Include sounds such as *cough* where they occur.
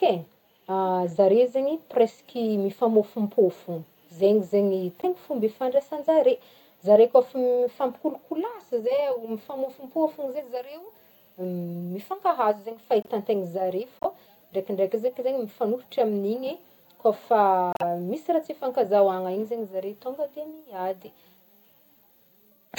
e, *hesitation* zare zagny presque mifamofompofogny zegny zegny fomba tegna fifandraisanjare, zare koa ny efa mifampikolikolasy izay mifomofompofogny zegny zare, *hesitation* mifankahazo zay ny fahitan-tegna zare, fô ndraikindraiky zegny mifanohitra amin'iny kaofa misy raha tsy hifankazahoana igny zagny zare tonga de miady.